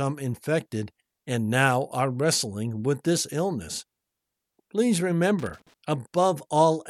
infected and now are wrestling with this illness. Please remember, above all